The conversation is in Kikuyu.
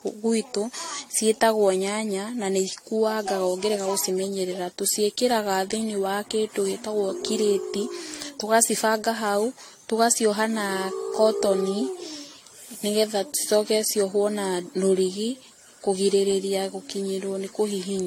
gwitũ, ciĩtagwo nyanya, na nĩ ikuangaga ũngĩrega gũcimenyerera, tũciĩkĩraga thĩ-inĩ wa kĩndũ gĩtagwo kirĩti, tũgacibanga hau, tũgacioha na kotoni, nĩgetha cicoke ciohwo na rũrigi kũgirĩrĩria gũkinyĩrwo nĩ kũhihinywo.